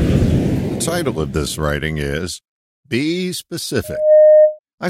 title of this writing is Be Specific. I